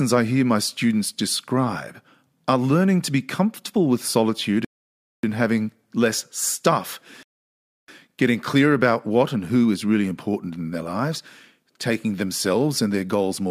I hear my students describe are learning to be comfortable with solitude and having less stuff, getting clear about what and who is really important in their lives, taking themselves and their goals more